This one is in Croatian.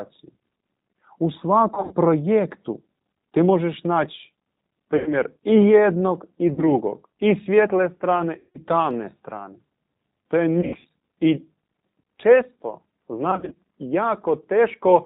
u svakom projektu ti možeš naći primjer i jednog i drugog. I svjetle strane i tamne strane. To je miks. I često zna biti jako teško